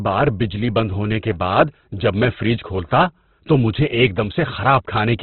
بار بجلی بند ہونے کے بعد جب میں فریج کھولتا تو مجھے ایک دم سے خراب کھانے کی